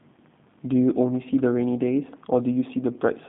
do you only see the rainy days or do you see the bright